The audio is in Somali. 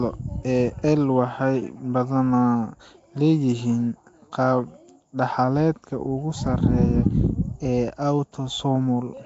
ee EI waxay badanaa leeyihiin qaab-dhaxaleedka ugu sarreeya ee autosomal.